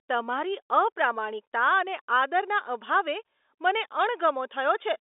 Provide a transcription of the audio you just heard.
તમારી અપ્રમાણિકતા અને આદરના અભાવે મને અણગમો થયો છે.